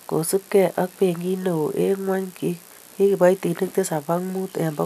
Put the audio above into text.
kosubgei ak benkit neoo eng' ng'ony, ki kiboitinik tisap ak mut eng'